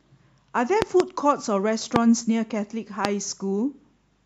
are there food courts or restaurants near Catholic High School